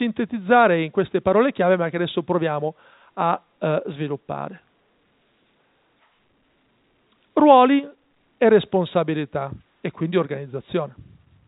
sintetizzare in queste parole chiave, ma che adesso proviamo a eh, sviluppare. Ruoli e responsabilità e quindi organizzazione.